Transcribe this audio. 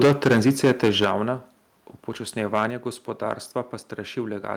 tranzicija je težavna, upočasnjevanje gospodarstva pa straši